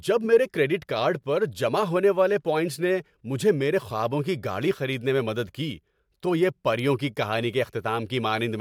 جب میرے credit card پر جمع ہونے والے پوائنٹس نے مجھے میرے خوابوں کی گاڑی خریدنے میں مدد کی تو یہ پریوں کی کہانی کے اختتام کی مانند